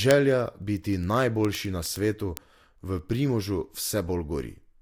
Želja biti najboljši na svetu v Primožu vse bolj gori.